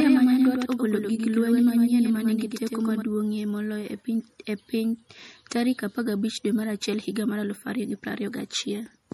Korea ma Nyanduat ogolo gig lweny manyien 'ma nigi teko maduong'ie moloyo e piny' tarik 15 dwe mar achiel higa mar 2021